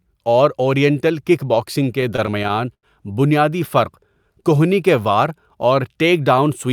اور oriental kick boxing کے درمیان بنیادی فرق کہنی کے وار اور ٹیک ڈاؤن